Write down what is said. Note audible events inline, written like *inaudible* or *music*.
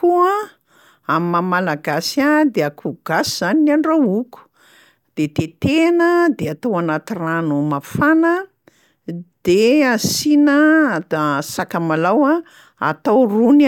a: am'maha-malagasy ahy a de akoho gasy zany ny andrahoiko, de tetehana de atao anaty rano mafana, de asiana *hesitation* sakamalaho a atao rony